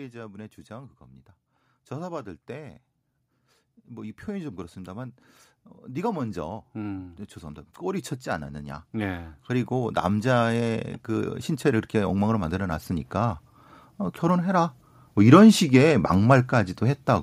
피해자분의 주장은 그겁니다. 전화받을 때 뭐 이 표현이 좀 그렇습니다만 어, 네가 먼저 음. 죄송합니다 꼬리 쳤지 않았느냐 네. 그리고 남자의 그 신체를 이렇게 엉망으로 만들어 놨으니까 어, 결혼해라 뭐 이런 식의 막말까지도 했다고